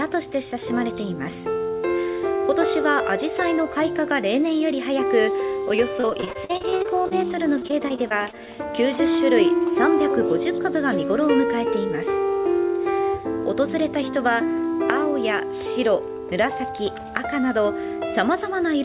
として親しまれています。今年はアジサイの開花が例年より早くおよそ1000平方メートルの境内では90種類350株が見ごろを迎えています訪れた人は青や白紫赤などさまざまな色